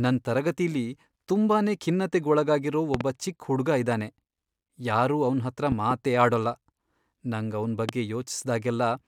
ನನ್ ತರಗತಿಲಿ ತುಂಬಾನೇ ಖಿನ್ನತೆಗ್ ಒಳಗಾಗಿರೋ ಒಬ್ಬ ಚಿಕ್ಕ್ ಹುಡ್ಗ ಇದಾನೆ, ಯಾರೂ ಅವ್ನ್ ಹತ್ರ ಮಾತೇ ಆಡೋಲ್ಲ. ನಂಗ್ ಅವ್ನ್ ಬಗ್ಗೆ ಯೋಚಿಸ್ದಾಗೆಲ್ಲ